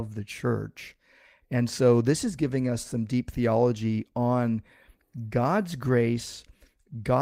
of the church. And so this is giving us some deep theology on God's grace,